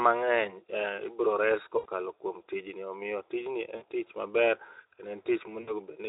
mangeny ibro res kokalo kuom tijni. Omiyo tijni tich maber kendo en tich ma obed ni